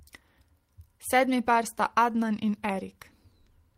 Sedmi par sta Adnan in Erik.